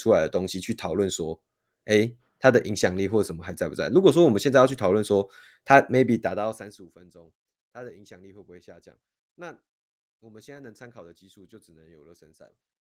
出来的东西去讨论说，哎，他的影响力或者什么还在不在？如果说我们现在要去讨论说他 maybe 达到三十五分钟，他的影响力会不会下降？那我们现在能参考的基数就只能有热身赛。